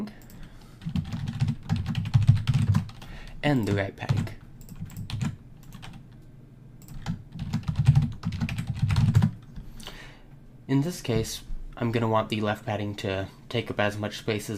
and the right padding. In this case, I'm going to want the left padding to take up as much space as